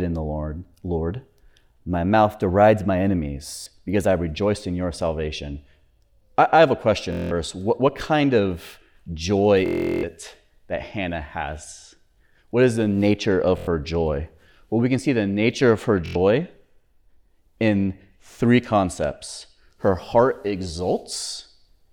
in the Lord. Lord, my mouth derides my enemies because I rejoice in your salvation. I, I have a question first. What, what kind of joy it that Hannah has? What is the nature of her joy? Well, we can see the nature of her joy in three concepts her heart exults,